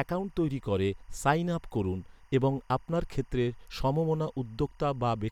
account তৈরি করে 'sign up' করুন এবং আপনার ক্ষেত্রের সমমনা উদ্যোক্তা বা